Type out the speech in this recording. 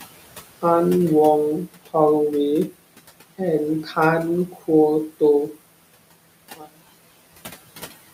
Anne Wong Holloway and Kan Kwok Toh Are YOU not familiar